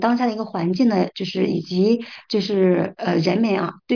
当下的一个环境呢，就是以及就是呃人们啊对